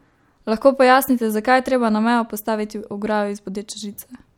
Lahko pojasnite, zakaj je treba na mejo postaviti ograjo iz bodeče žice?